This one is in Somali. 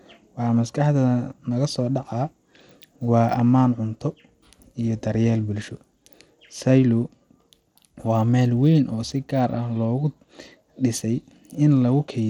waxa maskaxda naga soo dhaca waa ammaan cunto iyo daryeel bulsho. silo waa meel weyn oo si gaar ah loogu dhisay in lagu